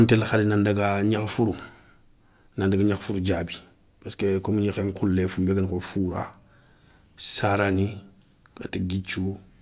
télé nan daga gnékhé fourou, nan daga gnékhé fourou diaby péskeu, komi gnékhé nkhoulé founbé guéni kho foura, sarani, kati guithiou,